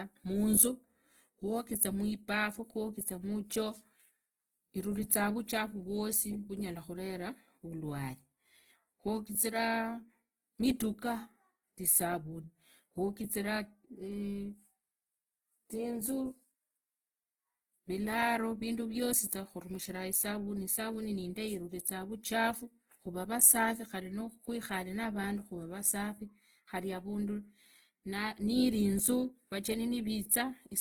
munzu. khuogiza mubafu. khuogiza muchoo. hirurizaa vuchafu vwosi vunyara khuveraa vulwale. khuogiziraa mitoka isavuni. khuogiziraa zinzu. viraro. vindu viosi khurumishira isavuni. isavuni niindai iruriza vuchafu. khuvaa vasafi khari. nukhuikhare navundu khuvaa vasafi. khavi avundu niviinzu vajeni nivizaa.